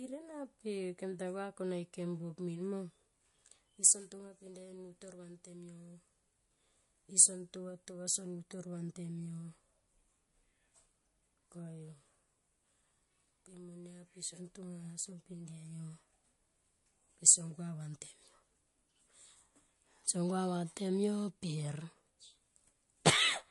ena pe kem ta gua kona ike buop min ma. Ison tonga pinda yo ni utor vantem yo. Ison to va to va ison utar vantem yo koyu pe mo nia son tonga son pindiu yo pe song gua vantem yo. Song gua vantem yo per